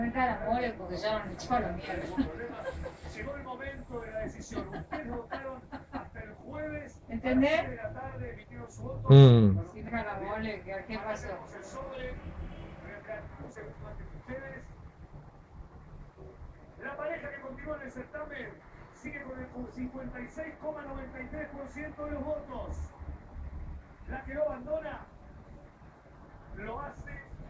mole, porque ya lo han echado Llegó el momento de la decisión. Ustedes votaron hasta el jueves. ¿Entendés? Mm. Si no viajar a mole, ¿qué, pasó? certamen. Sigue con el 56,93% de los votos. La que lo abandona lo hace